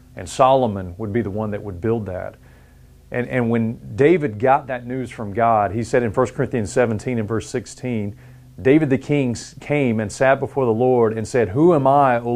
And Solomon would be the one that would build that. And, and when David got that news from God, he said in 1 Corinthians 17 and verse 16, David the king came and sat before the Lord and said, Who am I, O